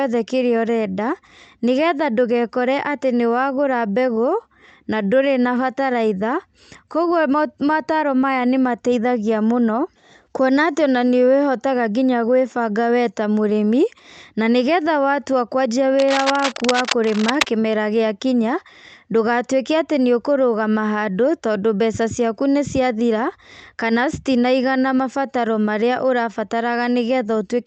gĩothe kĩrĩa ũrenda, nĩgetha ndũgekore atĩ nĩwagũra mbegũ, na ndũrĩ na bataraitha, koguo ma mataro maya nĩmateithagia mũno, kuona atĩ nanĩũrĩhotaga nginya gwĩbanga we ta mũrĩmi, na nĩgetha watua kwanjia wĩra waku wa kũrĩma, kĩmera gĩakinya, ndũgatwĩke atĩ nĩũkũrũgama handũ, tondũ mbeca ciaku níciathira, kana citinaigana mabataro marĩa ũrabataraga nĩgetha ũtwĩke